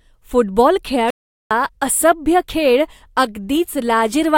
football खेळाडूंचा असभ्य खेळ अगदीच लाजिरवाणा